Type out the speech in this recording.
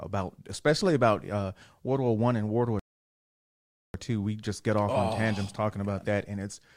about especially about uh, World War One and World War Two. We just get off oh, on tangents talking about that, and it's